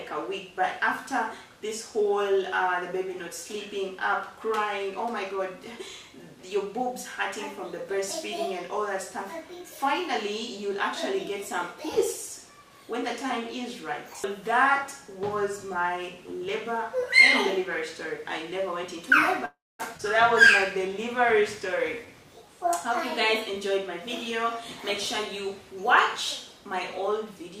a week, but after this whole uh, the baby not sleeping up crying oh my god your boobs hurting from the breastfeeding and all that stuff finally you'll actually get some peace when the time is right so that was my labor and delivery story i never went into labor so that was my delivery story hope you guys enjoyed my video make sure you watch my old